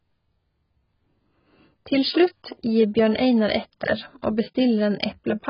Til slutt gir Bjørn Einar etter og bestiller en eplepai